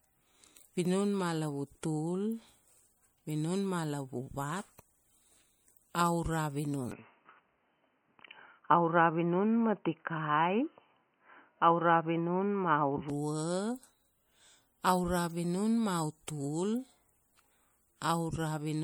vinun ma lavutul, vinun ma lavuvat, aura vinun. Aura vinun ma tikai, aura vinun ma urua, aura vinun ma utul, aura